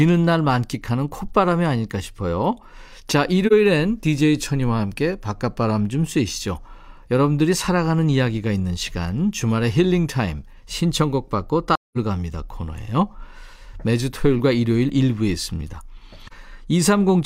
쉬는 날 만끽하는 콧바람이 아닐까 싶어요. 자, 일요일엔 DJ 천이와 함께 바깥바람 좀 쐬시죠. 여러분들이 살아가는 이야기가 있는 시간, 주말의 힐링타임, 신청곡 받고 따블로 갑니다 코너예요. 매주 토요일과 일요일 일부에 있습니다.